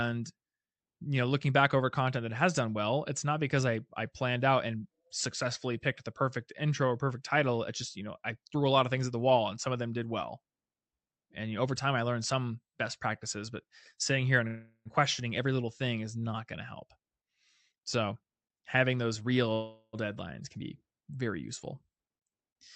you know, looking back over content that has done well, it's not because I I planned out and successfully picked the perfect intro or perfect title. It's just, you know, I threw a lot of things at the wall and some of them did well. And you know, over time I learned some best practices, but sitting here and questioning every little thing is not going to help. So, having those real deadlines can be very useful.